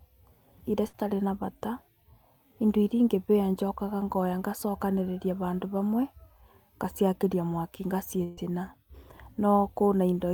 iria citarĩ na bata indo iria ingĩhĩa njokaga ngoya ngacokanĩrĩria handũ hamwe, ngaciakĩrĩa mwaki ngaciĩ cina no kũna indo